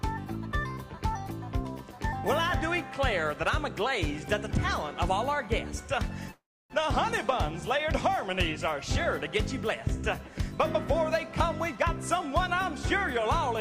declare that I'm aglazed at the talent of all our guests. The honey buns layered harmonies are sure to get you blessed. But before they come, we've got someone I'm sure you'll all